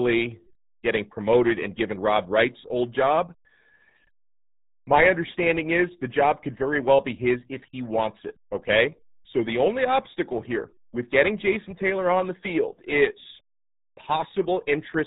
hopefully getting promoted and given Rod Wright's old job my understanding is the job could very well be his if he wants it okay so the only obstacle here with getting Jason Taylor on the field is possible interest